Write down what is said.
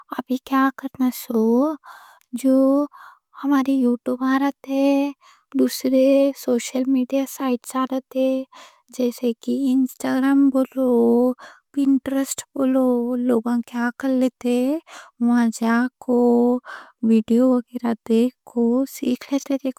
ابھی کیا کرنا سو، جو یوٹیوب آ رتے، دوسرے سوشل میڈیا سائٹس آ رتے، جیسے کی انسٹاگرام بولو، پنٹرسٹ بولو۔ لوگاں کیا کر لیتے؟ وہاں جا کو ویڈیو وغیرہ دیکھو، سیکھ لیتے۔ دیکھو